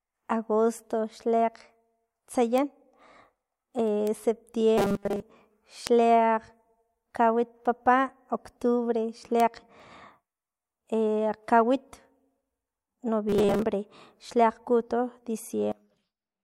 agosto, xliaktsayan xli akgtutu septiembre, xliakgawit papa octubre, xliak- -awit noviembre, xliakgkuto diciembre.